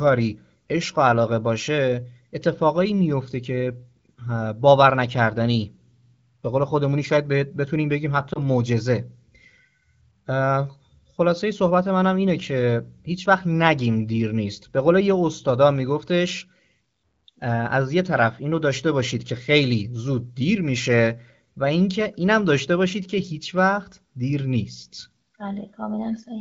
کاری عشق و علاقه باشه اتفاقایی میفته که باور نکردنی به قول خودمونی شاید بتونیم بگیم حتی معجزه خلاصه صحبت منم اینه که هیچ وقت نگیم دیر نیست به قول یه استادا میگفتش از یه طرف اینو داشته باشید که خیلی زود دیر میشه و اینکه اینم داشته باشید که هیچ وقت دیر نیست بله کاملا صحیح